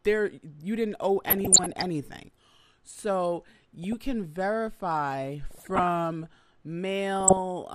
there you didn't owe anyone anything. So you can verify from mail,